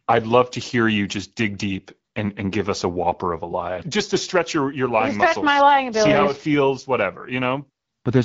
I'd love to hear you just dig deep and, and give us a whopper of a lie, just to stretch your, your lying stretch muscles. my lying abilities. See how it feels, whatever, you know? But there's